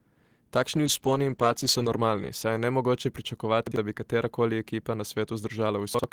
Takšni vzponi in padci so normalni, saj je nemogoče pričakovati, da bi katera koli ekipa na svetu zdržala v visokem